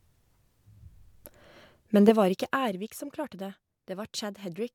Men det var ikke Ervik som klarte det, det var Chad Hedrick.